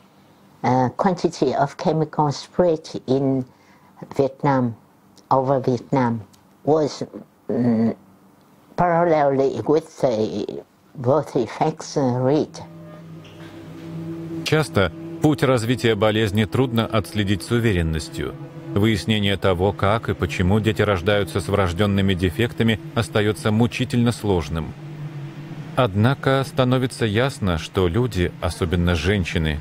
uh, quantity of chemical spread in Vietnam, over Vietnam, was um, parallelly with the Uh, Часто путь развития болезни трудно отследить с уверенностью. Выяснение того, как и почему дети рождаются с врожденными дефектами, остается мучительно сложным. Однако становится ясно, что люди, особенно женщины,